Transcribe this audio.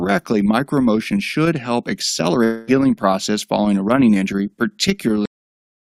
correctly, micromotion should help accelerate healing process following a running injury, particularly